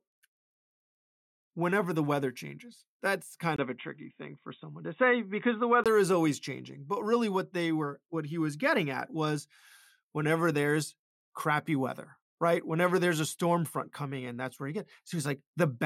whenever the weather changes. That's kind of a tricky thing for someone to say because the weather is always changing. But really what they were what he was getting at was whenever there's crappy weather, right? Whenever there's a storm front coming in, that's where you get. So he's like the